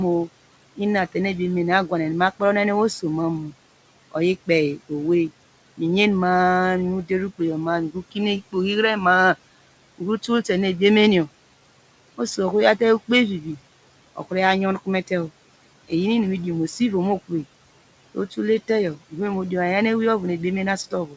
imu, agwane nume akperi unuoyen oso, oyikpei owei miyen ma- a uder upkeyor ukpe ohihar ma- a mikro tul tenu ebiyemen, oso ukro yorte ukpe vivi okroyaw yonkomete iye inunu medimose ivom me ukuva, utul le teyo ivome mudioma eyan eweyovo nu baw nu me ebiyene asutovi